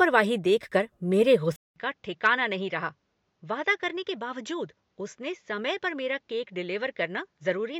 लापरवाही देखकर मेरे गुस्से का ठिकाना नहीं रहा, वादा करने के बावजूद उसने समय पर मेरा केक डिलीवर करना ज़रूरी